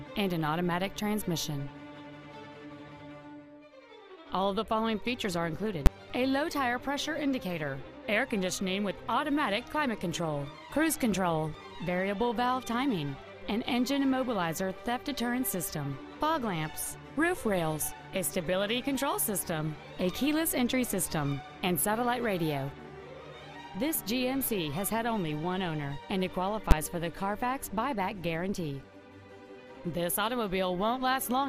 and an automatic transmission. All of the following features are included a low tire pressure indicator, air conditioning with automatic climate control, cruise control, variable valve timing, an engine immobilizer theft deterrent system, fog lamps, roof rails, a stability control system, a keyless entry system, and satellite radio. This GMC has had only one owner, and it qualifies for the Carfax buyback guarantee. This automobile won't last long